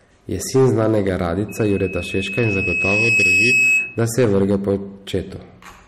Je sin znanega radijca Jureta Seška in zagotovo drži, da se je vrgel po očetu.